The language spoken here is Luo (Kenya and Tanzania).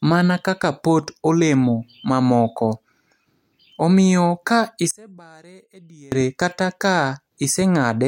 Mana kaka pot olemo mamoko. Omiyo ka isibare e diere kata ka iseng'ade,